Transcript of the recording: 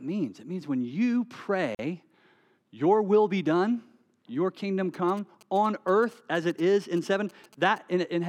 means it means when you pray, Your will be done, Your kingdom come on earth as it is in heaven, that in, in